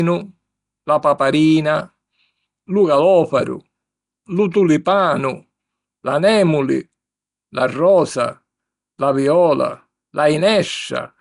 la paparina, lu galofaru, lu tulipanu, l'anèmuli, la rosa, la viola, la jinestra,